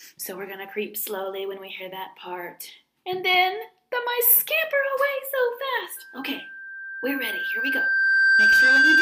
So we're going to creep slowly when we hear that part. And then the mice scamper away so fast. Okay, we're ready. Here we go. Make sure when you